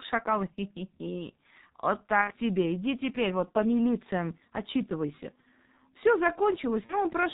шакалы. Вот так тебе. Иди теперь вот по милициям, отчитывайся. Все закончилось, ну, он прошел